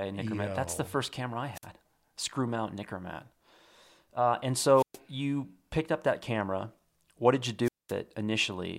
Nikkormat. That's the first camera I had. Screw mount Nikkormat. Uh, and so you picked up that camera. What did you do it initially?